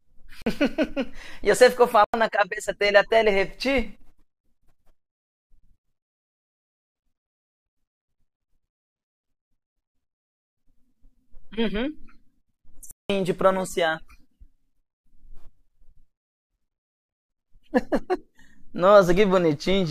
e você ficou falando na cabeça dele até ele repetir? Uhum. Sim, de pronunciar. Nossa, que bonitinho,